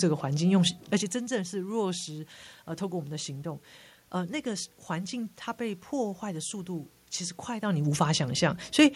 这个环境，用而且真正是落实，呃，透过我们的行动，呃，那个环境它被破坏的速度其实快到你无法想象。所以